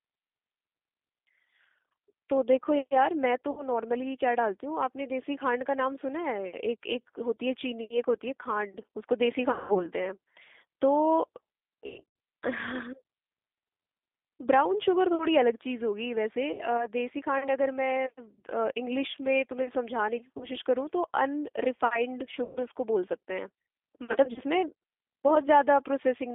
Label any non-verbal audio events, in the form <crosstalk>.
तो देखो यार मैं तो नॉर्मली क्या डालती हूँ आपने देसी खांड का नाम सुना है एक एक होती है चीनी एक होती है खांड उसको देसी खांड बोलते हैं तो ब्राउन शुगर <laughs> थोड़ी अलग चीज़ होगी वैसे अ, देसी खांड अगर मैं इंग्लिश में तुम्हें समझाने की कोशिश करूँ तो अनरिफाइंड शुगर उसको बोल सकते हैं मतलब जिसमें बहुत ज़्यादा प्रोसेसिंग